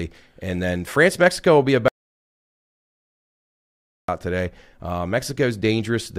And then France Mexico will be a better out today. Uh, is dangerous.